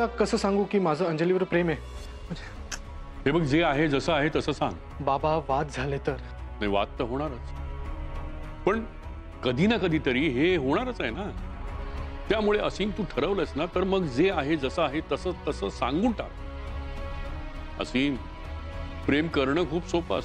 कसं सांगू की माझं अंजलीवर प्रेम आहे म्हणजे हे बघ जे आहे जसं आहे तसं सांग बाबा वाद झाले तर नाही वाद तर होणारच पण कधी ना कधीतरी हे होणारच आहे ना त्यामुळे असिंग तू ठरवलंस ना तर मग जे आहे जसं आहे तसं तसं सांगून टाक असीम प्रेम करणं खूप सोपं